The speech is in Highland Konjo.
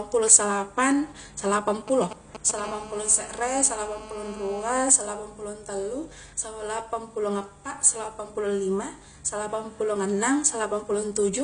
pulong salapang, salapang pulo, salapang pulong sere, salapang pulong rua, salapang pulong tallu, salapang pulong appa, salapang pulong lima, salapang pulong annang, salapang pulong tuju,